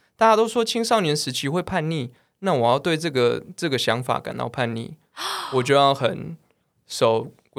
大家都说青少年时期会叛逆，那我要对这个这个想法感到叛逆。我就要很守，我